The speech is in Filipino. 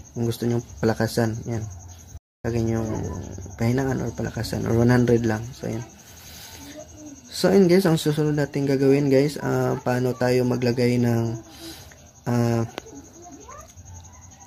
kung gusto nyo palakasan, yan, lagay nyo yung pahinangan or palakasan, or 100 lang, so yan. So ayun guys, ang susunod natin gagawin guys, uh, paano tayo maglagay ng uh,